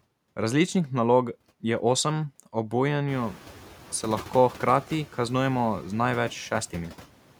Različnih nalog je osem, ob bujenju se lahko hkrati kaznujemo z največ šestimi.